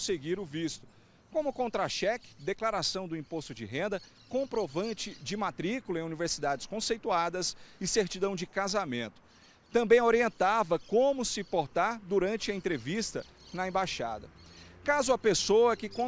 conseguir o visto, como contra-cheque, declaração do imposto de renda, comprovante de matrícula em universidades conceituadas e certidão de casamento. Também orientava como se portar durante a entrevista na embaixada. Caso a pessoa que